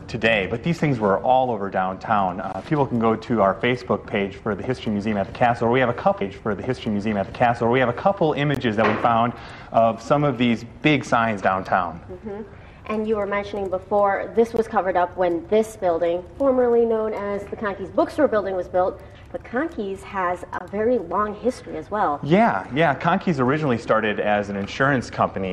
today, but these things were all over downtown. Uh, people can go to our Facebook page for the History Museum at the Castle, where we have a couple images that we found of some of these big signs downtown. Mm -hmm. And you were mentioning before, this was covered up when this building, formerly known as the Conkey's Bookstore building, was built. But Conkey's has a very long history as well. Yeah, yeah. Conkey's originally started as an insurance company,